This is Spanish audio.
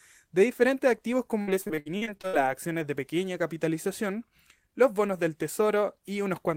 de diferentes activos como el SP500, las acciones de pequeña capitalización, los bonos del tesoro y unos cuantos